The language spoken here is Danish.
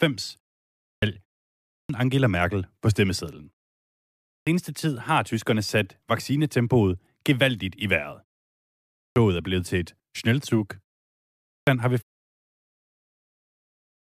går valg Angela Merkel på stemmesedlen. seneste tid har tyskerne sat vaccinetempoet gevaldigt i vejret. Bumletoget er blevet til et schnellzug, Tyskland har ved flere lejligheder vaccineret mere end 1 million